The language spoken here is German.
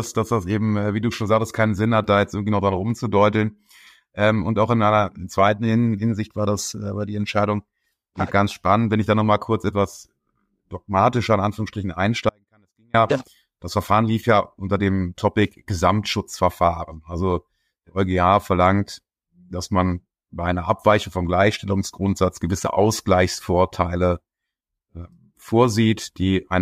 Dass, dass das eben, äh, wie du schon sagtest, keinen Sinn hat, da jetzt irgendwie noch dran rumzudeuteln. Ähm, und auch in einer zweiten Hinsicht war das, äh, war die Entscheidung ja. ganz spannend, wenn ich da nochmal kurz etwas dogmatischer, in Anführungsstrichen, einsteigen ja, ja das Verfahren lief ja unter dem Topic Gesamtschutzverfahren. Also der EuGH verlangt, dass man bei einer Abweichung vom Gleichstellungsgrundsatz gewisse Ausgleichsvorteile äh, vorsieht, die